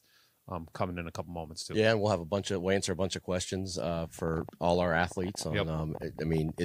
um, coming in a couple moments too. Yeah, and we'll have a bunch of we'll answer a bunch of questions uh, for all our athletes. On, yep. um, I mean,